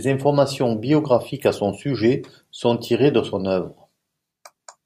informations biographiques à son sujet sont tirées de son œuvre.